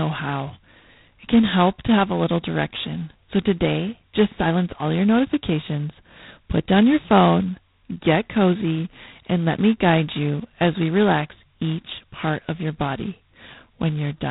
know how. It can help to have a little direction. So today, just silence all your notifications, put down your phone, get cozy, and let me guide you as we relax each part of your body. When you're